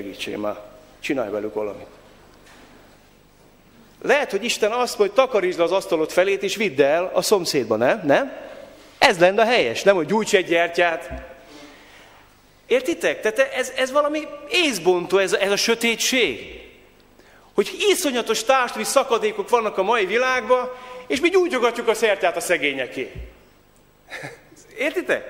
segítsél már, csinálj velük valamit. Lehet, hogy Isten azt mondja, hogy takarítsd az asztalot felét, és vidd el a szomszédba, nem? Nem? Ez lenne a helyes, nem, hogy gyújts egy gyertyát. Értitek? Tehát ez, ez valami észbontó, ez, ez a sötétség. Hogy iszonyatos társadalmi szakadékok vannak a mai világban, és mi gyújtogatjuk a szertját a szegényeké. Értitek?